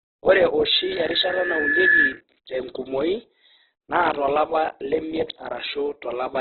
ore oshi erishata naunieki te nkumoi naa tolapa le miet arashu to lapa